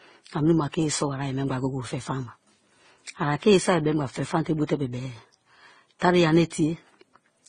a meni mu ake ye sowa ayi mengba goye-goye fe famaba, a ake ye soiye mengba fefamate bote-e, teriye ane tiye,